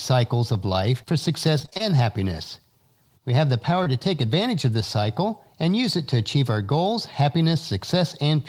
cycles of life for success and happiness? We have the power to take advantage of this cycle and use it to achieve our goals, happiness, success, and